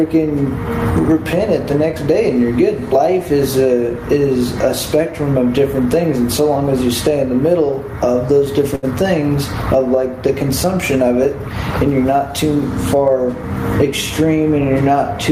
freaking repent it the next day and you're good. Life is a is a spectrum of different things and so long as you stay in the middle of those different things of like the consumption of it and you're not too far extreme and you're not too